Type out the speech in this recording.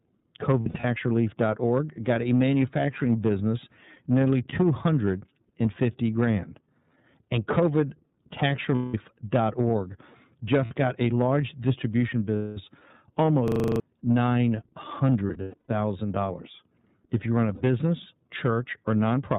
covidtaxrelief.org got a manufacturing business nearly 250 grand. And covidtaxrelief.org just got a large distribution business almost $900,000. If you run a business, church, or nonprofit